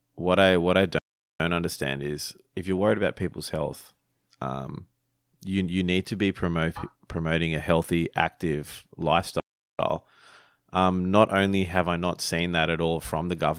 what I what I don't understand is if you're worried about people's health, um, you you need to be promote, promoting a healthy, active lifestyle. Um, not only have I not seen that at all from the